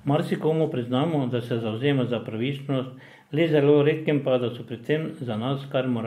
Marsikomu priznamo, da se zavzema za pravičnost, le zelo redkim pa, da so pri tem za nas kar